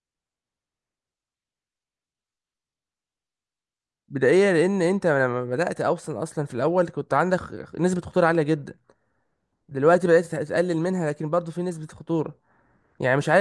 بدائيه لان انت لما بدات اصلا اصلا في الاول كنت عندك نسبه خطوره عاليه جدا دلوقتي بدات تقلل منها لكن برضه في نسبه خطوره يعني مش عارف